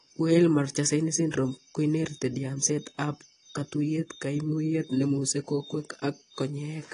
Weill Marchesani syndrome koinherited yamset ab katuiyet kaimutyet nemuse kowek ak konyeek